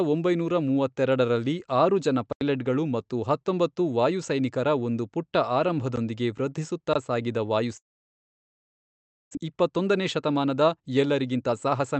ಒಂಬೈನೂರ ಮೂವತ್ತೆರೆಡರಲ್ಲಿ, ಆರು ಜನ ಪೈಲಟ್ಗಳು ಮತ್ತು ಹತ್ತೊಂಬತ್ತು ವಾಯು ಸೈನಿಕರ ಒಂದು ಪುಟ್ಟ ಆರಂಭದೊಂದಿಗೆ ವೃದ್ಧಿಸುತ್ತಾ ಸಾಗಿದ ವಾಯುಸೇನೆ ಇಪ್ಪತ್ತೊಂದನೇ ಶತಮಾನದ ಎಲ್ಲರಿಗಿಂತ ಸಾಹಸಮಯ